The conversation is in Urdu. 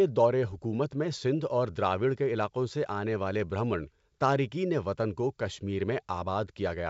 دور حکومت میں سندھ اور دراوڑ کے علاقوں سے آنے والے برہمن تارکین وطن کو کشمیر میں آباد کیا گیا